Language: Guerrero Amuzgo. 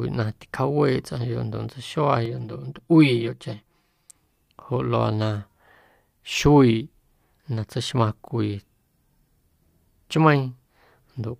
ꞌnaⁿ na ticjaaweeꞌ tsꞌomyoꞌ ndoꞌ nntseixuaayoꞌ ndoꞌ nntꞌuiiyoꞌcheⁿ joꞌ luaa na xuiiꞌ na tseixmaⁿ cwii chmeiiⁿ ndoꞌ